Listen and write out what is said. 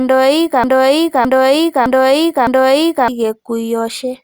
Kandoik sikekuyoishe